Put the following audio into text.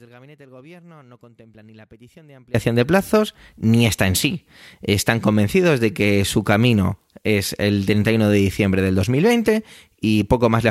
ampliación de plazos ni está en sí. Están convencidos de que su camino es el 31 de diciembre del 2020 y poco más le